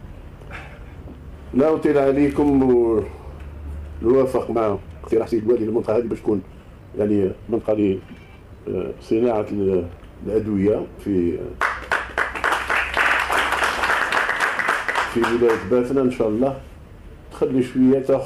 لا اطيل عليكم نوافق مع اقتراح سيد الوالي للمنطقه هذه باش تكون يعني منطقة لصناعة الأدوية في في ولاية باتنا إن شاء الله تخلي شوية